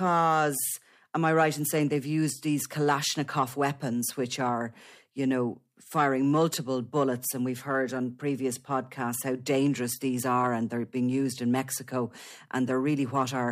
because am I right in saying they've used these Kalashnikov weapons, which are you know firing multiple bullets and we've heard on previous podcasts how dangerous these are and they're being used in Mexico and they're really what are